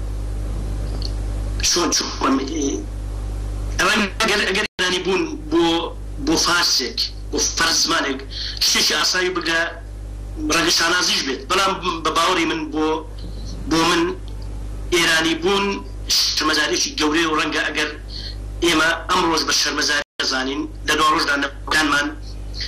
شو وەک چۆن ئەوان ئەگەر يعني، ئێرانی بوون بو بۆ فارسێک و فەر زمانێک شتێکی ئاسایی بگە ڕەنگە شانازیش بێت بەڵام بە باوەری من بۆ بۆ من ئێرانی بوون شمەزارێکی گەورەی و ڕەنگە ئەگەر ئێمە ئەم ڕۆژ بە شەرمەزاری نەزانین لە دو ڕۆژدا نەکانمان